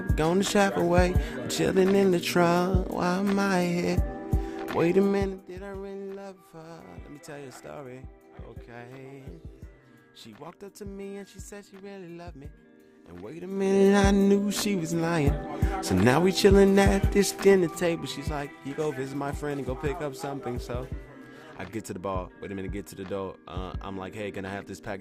gone to shop away. I'm chilling in the trunk, why am I here? Wait a minute, did I really love her? Let me tell you a story, okay? She walked up to me and she said she really loved me. And wait a minute, I knew she was lying. So now we chilling at this dinner table. She's like, you go visit my friend and go pick up something, so. I get to the ball. Wait a minute, get to the door. Uh, I'm like, hey, can I have this package?